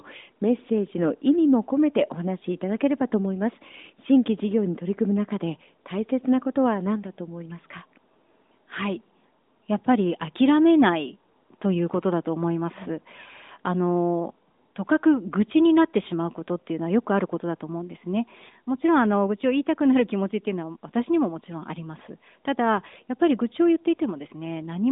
メッセージの意味も込めてお話しいただければと思います新規事業に取り組む中で大切なことは何だと思いますかはいやっぱり諦めないということだと思いますあのとかく愚痴になってしまうことっていうのはよくあることだと思うんですねもちろんあの愚痴を言いたくなる気持ちっていうのは私にももちろんありますただやっぱり愚痴を言っていてもですね何